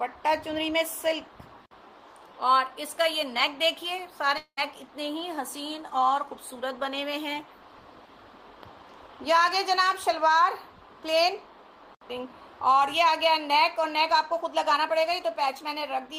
दुपट्टा चुनरी में सिल्क और इसका ये नेक देखिए सारे नेक इतने ही हसीन और ख़ूबसूरत बने हुए हैं ये आ गया जनाब शलवार प्लेन और ये आ गया नेक और नेक आपको खुद लगाना पड़ेगा ये तो पैच मैंने रख